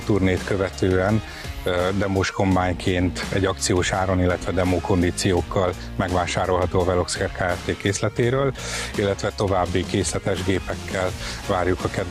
turnét követően demos kombányként egy akciós áron, illetve demo kondíciókkal megvásárolható a Veloxker Kft. készletéről, illetve további készletes gépekkel várjuk a kedves